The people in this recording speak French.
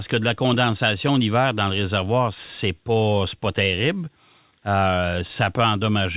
que de la condensation l'hiver dans le réservoir, c'est pas, pas terrible. Euh, ça peut endommager